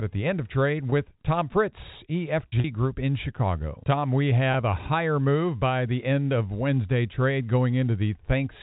at the end of trade with Tom Fritz, EFG Group in Chicago. Tom, we have a higher move by the end of Wednesday trade going into the